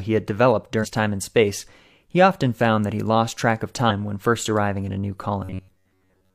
he had developed during time in space, he often found that he lost track of time when first arriving in a new colony.